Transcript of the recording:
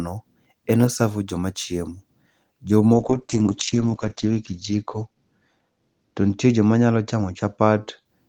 en osavo joma chiemo. Jomoko oting'o chiemo katiyogi kijiko, to nitie joma nyalo chamo chapat,